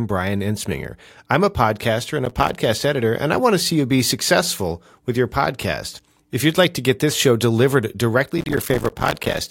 Brian Ensminger. I'm a podcaster and a podcast editor, and I want to see you be successful with your podcast. If you'd like to get this show delivered directly to your favorite podcast